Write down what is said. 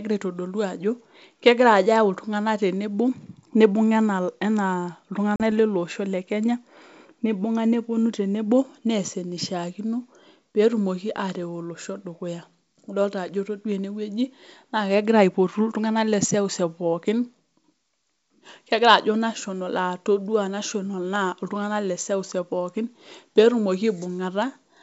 aitodolu ajo kegira ajo eyau iltung'ana tenebo neibung'a ena enaa iltung'ana leleosho le Kenya neibung'a nepuonu tenebo neas eneishaakino peetumoki areu olosho dukuya. Adolta ajo toduaa enewueji naakegira aipotu iltung'ana leseuseu pookin. Kegiraajo national aah toduaa national naa iltung'ana leseuseu pookin peetumoki aibung'ata